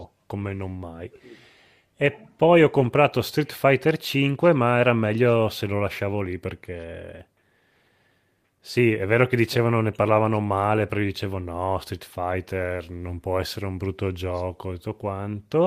come non mai. E poi ho comprato Street Fighter 5, ma era meglio se lo lasciavo lì perché. Sì, è vero che dicevano, ne parlavano male, però io dicevo no, Street Fighter non può essere un brutto gioco e tutto quanto.